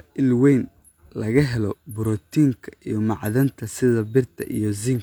il weyn oo laga helo borotiinka iyo macdanta sida birta iyo zinc.